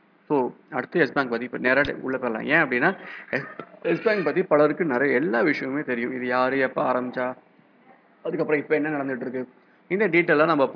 so அடுத்து S bank பற்றி இப்போ நேராக உள்ளே போயிடலாம் ஏன் அப்படின்னா எஸ் எஸ் பேங்க் பற்றி பலருக்கு நிறைய எல்லா விஷயமுமே தெரியும் இது யார் எப்போ ஆரம்பித்தா அதுக்கப்புறம் இப்போ என்ன நடந்துகிட்டு இருக்குது இந்த டீட்டெயிலாக நம்ம